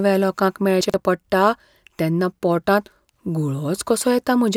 लोकांक मेळचें पडटा तेन्ना पोटांत गुळोच कसो येता म्हज्या.